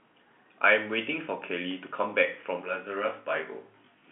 I am waiting for Kaley to come back from Nazareth Bible